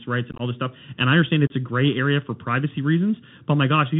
rights and all this stuff. And I understand it's a gray area for privacy reasons, but my gosh, these